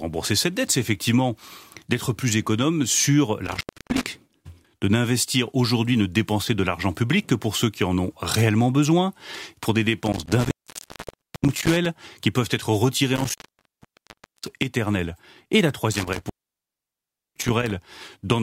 rembourser cette dette, c'est effectivement d'être plus économe sur public de n'investir aujourd'hui, ne dépenser de l'argent public que pour ceux qui en ont réellement besoin, pour des dépenses qui peuvent être retirées éternelles. Et la troisième dans